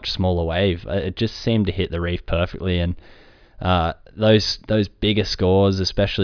smaller wave. Uh, it just seemed to hit the reef perfectly, and uh, those those bigger scores, especially